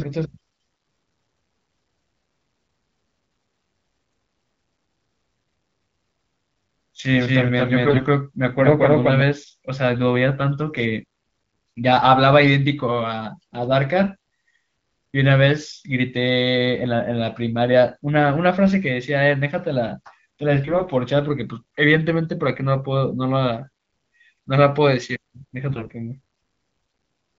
¿Qué otros Sí, yo también. Yo creo, me acuerdo cuando una vez, o sea, lo veía tanto que ya hablaba idéntico a, a Darkar y una vez grité en la, en la primaria una, una frase que decía, eh, déjate la, te la escribo por chat porque pues evidentemente por aquí no la puedo, no la, no la puedo decir. Déjate la pongo.